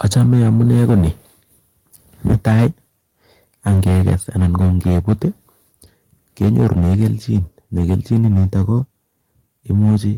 Achame amune ko ni, netai angekes anan ko ngebut kenyorune kerichek negelchini niitok ko imuuchi